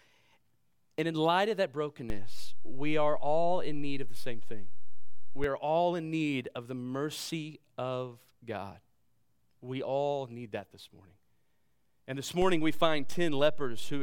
And in light of that brokenness, we are all in need of the same thing. We are all in need of the mercy of God. We all need that this morning. And this morning, we find 10 lepers who